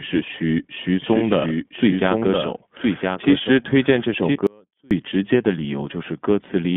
是许许嵩的《最佳歌手》。其实推荐这首歌最直接的理由就是歌词里